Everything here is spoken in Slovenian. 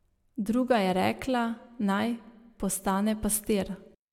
Druga je rekla, naj postane pastir.